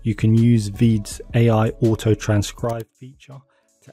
you can use Veed's AI auto transcribe feature to